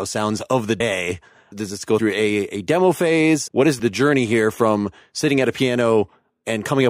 sounds of the day. Does this go through a, a demo phase? What is the journey here from sitting at a piano and coming